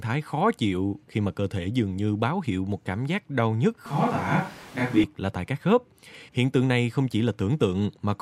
thái khó chịu khi mà cơ thể dường như báo hiệu một cảm giác đau nhức khó tả, đặc biệt là tại các khớp. Hiện tượng này không chỉ là tưởng tượng mà